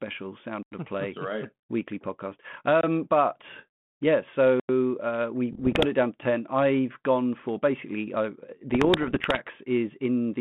special Sound of Play right. weekly podcast. Um, but yeah, so uh, we we got it down to ten. I've gone for basically uh, the order of the tracks is in the